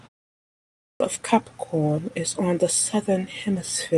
of Capricorn is on the Southern Hemisphere